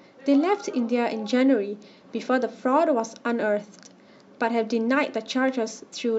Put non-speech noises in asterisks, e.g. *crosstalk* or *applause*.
*noise* they left India in January before the fraud was unearthed but have denied the charges through